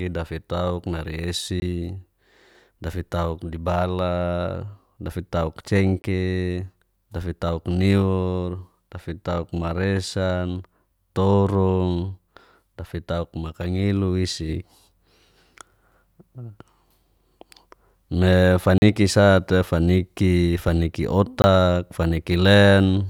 dafitau narei esi dafitau di bala, dafitauk cengke, dafitauk niur, dafitauk maresan. torung, dafitau makangilu isik me faniki sa'te faniki, fanikiotak, fanikilen